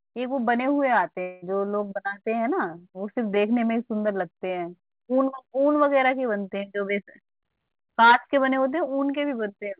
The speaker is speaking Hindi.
एक वो बने हुए आते जो लोग बनाते हैं ना वो सिर्फ देखने में ही सुंदर लगते हैं ऊन ऊन वगैरह के बनते हैं जो वैसे कांच के बने होते हैं ऊन के भी बनते हैं